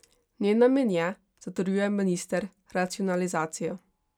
Njen namen je, zatrjuje minister, racionalizacija.